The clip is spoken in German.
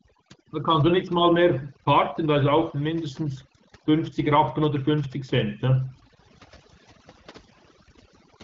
Da kannst du nicht mal mehr parken, da ist auch mindestens 50 Rappen oder 50 Cent. ne